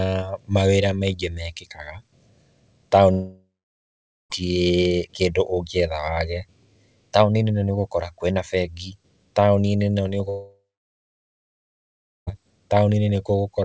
mawĩra maingĩ mekĩkaga, taũni-inĩ gũtirĩ kĩndũ ũngĩetha wage, taũni-inĩ ĩno nĩ ũgũkora kwĩna bengi, taũni-inĩ ĩno nĩ taũni-inĩ ĩno nĩ ũgũkora